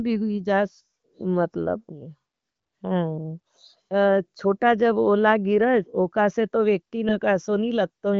भी हुई जाएं चोटा जब ओला गिर औका। से तो वेक्ति नक अशो नहीं लगता